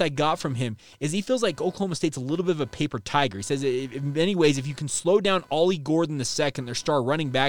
I got from him is he feels like Oklahoma State's a little bit of a paper tiger. He says, in many ways, if you can slow down Ollie Gordon the second, their star running back,